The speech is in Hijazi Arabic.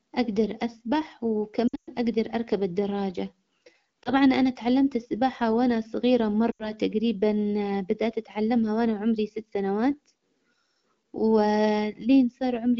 أجدر أسبح وكمان أجدر أركب الدراجة، طبعا أنا تعلمت السباحة وأنا صغيرة مرة تجريبا بدأت أتعلمها وأنا عمري ست سنوات، ولين صار عمري